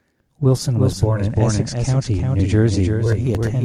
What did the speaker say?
Wilson was born in Essex County, New Jersey, where he attended